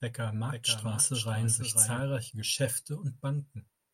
Marktstraße reihen sich zahlreiche Geschäfte und Banken.